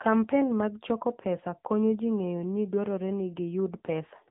Kampen mag choko pesa konyo ji ng'eyo ni dwarore ni giyud pesa.